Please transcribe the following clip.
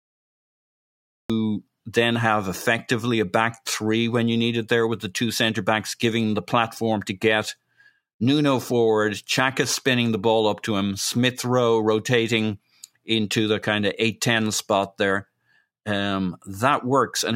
Yasu, you then have effectively a back three when you need it there with the two centre backs giving the platform to get Nuno forward, Chaka spinning the ball up to him, Smith Rowe rotating into the kind of 8 10 spot there um, that works. And